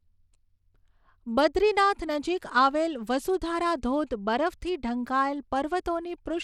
બદ્રીનાથ નજીક આવેલ વસુધારા ધોધ બરફથી ઢંકાયેલ પર્વતોની